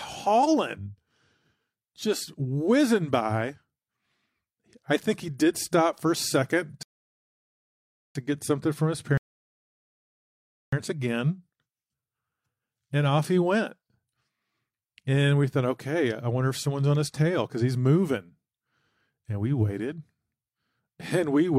hauling, just whizzing by. I think he did stop for a second to get something from his parents again. And off he went. And we thought, okay, I wonder if someone's on his tail because he's moving. And we waited and we